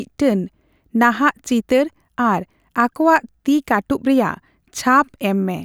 ᱢᱤᱫᱴᱟᱝ ᱱᱟᱦᱟᱜ ᱪᱤᱛᱟᱹᱨ ᱟᱨ ᱟᱠᱚᱣᱟᱜ ᱛᱤ ᱠᱟᱹᱴᱩᱵ ᱨᱮᱭᱟᱜ ᱪᱷᱟᱯ ᱮᱢᱢᱮ ᱾